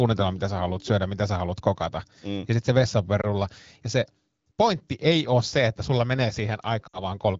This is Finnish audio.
suunnitelma, mitä sä haluat syödä, mitä sä haluat kokata. Mm. Ja sitten se vessaperulla ja se pointti ei ole se, että sulla menee siihen aikaa vaan 30